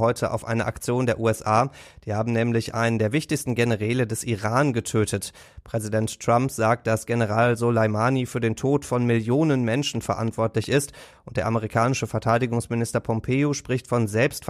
heute auf eine Aktion der USA. Die haben nämlich einen der wichtigsten Generäle des Iran getötet. Präsident Trump sagt, dass General Soleimani für den Tod von Millionen Menschen verantwortlich ist und der amerikanische Verteidigungsminister Pompeo spricht von